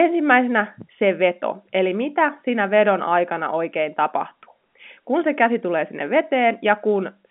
Ensimmäisenä se veto, eli mitä siinä vedon aikana oikein tapahtuu. Kun se käsi tulee sinne veteen ja kun